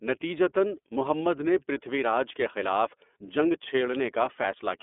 نتیجتاََ، محمد نے پرتھوی راج کے خلاف جنگ چھیڑنے کا فیصلہ